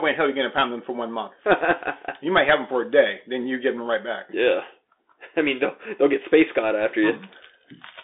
way in hell you're going to pound them for one month. you might have them for a day, then you give them right back. Yeah. I mean, they'll they'll get space god after you. Mm-hmm.